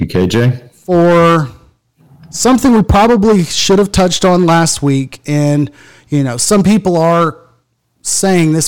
you, KJ. For something we probably should have touched on last week, and you know, some people are saying this